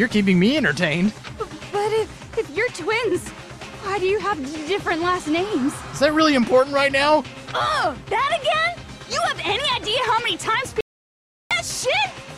you're keeping me entertained. B but if, if you're twins, why do you have different last names? Is that really important right now? Oh, that again? You have any idea how many times people that shit?